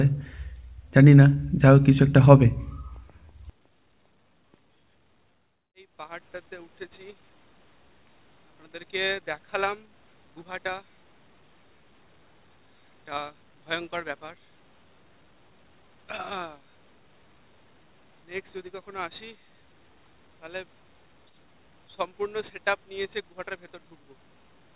জানি না যা কিছু একটা হবে এই পাহাড়টাতে উঠেছি আপনাদেরকে দেখালাম গুহাটা একটা ভয়ঙ্কর ব্যাপার নেক্সট যদি কখনো আসি তাহলে সম্পূর্ণ সেট নিয়ে এসে গুহাটার ভেতর ঢুকবো